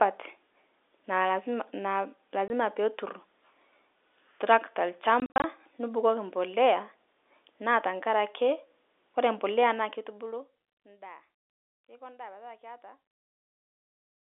naa lazima petur tractor lchampa nubukoki mbulea naa tankarake kore mbulea naa keitubulu ndaa keiko ndaa petaa keata